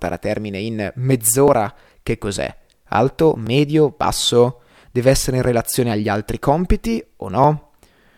a termine in mezz'ora, che cos'è? Alto, medio, basso? Deve essere in relazione agli altri compiti o no?